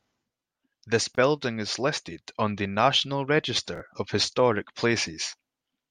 This building is listed on the National Register of Historic Places.